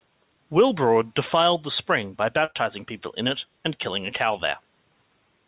Willebrord defiled the spring by baptizing people in it and killing a cow there.